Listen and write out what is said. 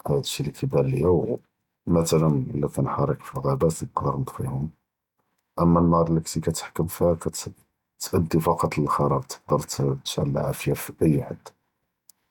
וְהָאד אֶשִּׁי לִי כָּאיְבַּאן לִיָּא, וּמִתְ'לָאן אִלָּא כָּאן חַרִיק פִּלְעַ'אבַּאת נְקְדֶר נְטְפִּיהוּם, אַמָּא אֶנְנַאר אִלָּא כֻּנְת כָּאתְּתְחַכְּם פִּיהָא כַּתְּאָדִי פַקַט לִלְחְ'רַאבּ, תְּבְּקָא תְּשַׁעֵּל אֶלְעָאפִיָּה פִּי אַיְּ חַד.